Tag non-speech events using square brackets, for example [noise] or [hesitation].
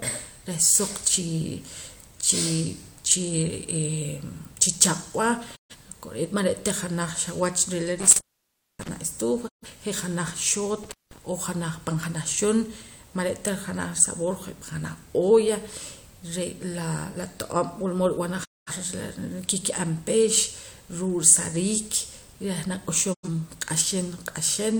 [noise] reh soq [hesitation] chi chaq'wa kore'eet mare'ta janaj xawach rila estufa je' janaj xoot o janaj pan janaj xun man re'ta janaj ar risaboor je' janaj olla re' laa to'om wulmood rub'anara [unintelligible] kike'am pix ruu' sa riik reh nak'uxum q'axin q'axin